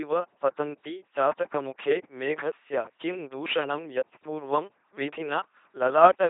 ನೈವ ಪತನ್ತಿ ಚಾತಕಮುಖೇ ಮೇಘಸ್ಯ ಕಿಂ ದೂಷಣಂಯತ್ಪೂರ್ವಂ ವಿಧಿನಾ